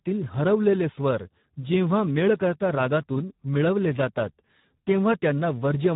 हरवलेले स्वर जेव्हा मेळकर्ता रागातून मिळवले जातात, तेव्हा त्यांना वर्ज्य